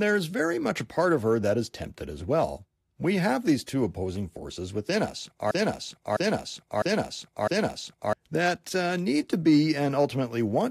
there's very much a part of her that is tempted as well. We have these two opposing forces within us, our that uh, need to be and ultimately want